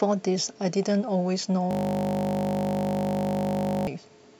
this I didn't always know unsafe